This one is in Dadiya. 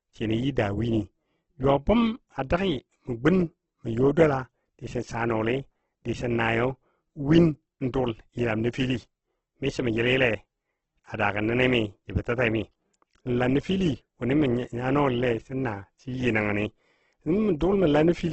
sə nə yɨ daa wini, jʊ a bʊma dəgi mə gun mə yɔ dwala disən saa nɔɔlii disən naayo win n dʊl n yəlam nəfili miso ma yɨlile a daagɔ nɛnɛmi jəbɔ tɛtɛmi n la nəfili wʊnɨ mə naa nɔɔli le sən naa yɨ nəngən ni nəngɔ mə dʊl mə la nəfili